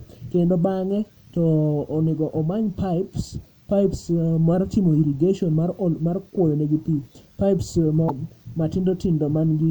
Kendo bang'e, to onego omany pipes, pipes mar timo irrigation mar olo mar kwoyo ne gi pi. Pipes mo matindo tindo man